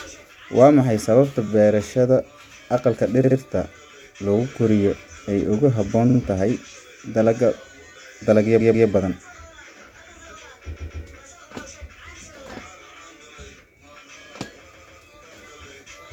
Waa maxay sababta beerashada aqalka dhirta lagu koriyo ay ugu habboon tahay dalaga dalagyo badhan.